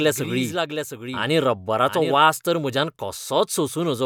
Greece लागल्या सगळी, आनी रब्बराचो वास तर म्हज्यान कसोच सोंसूं नजो.